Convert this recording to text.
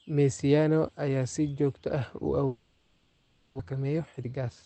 Mesiano ayaa si joogto ah u xakameeyo xidiggaas.